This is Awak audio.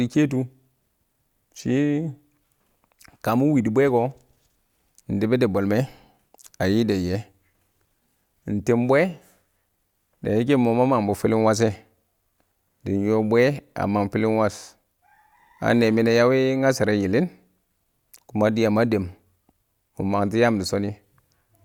dɪ kɛtʊ shɪ, ka mɪ wɪ dɪ bwɛ kɔ ɪng dɪbʊ dɛ bwɛlmɛ a yɪdɛ yɪwɛ, ɪng tɪm bwɛ da yɪkɛ, ɪng mɔ ma mangbɔ fɪlɪn wash kɛ, dɪn yɔ bwe a mang fɪlɪn wash a nɛɪyɛ mɪnɪ nɛ a wɪ ngasharɛ yɪlɪn kuma dɪya ma dɛm mɪ mangtɔ yaam dɪ shɔnɪ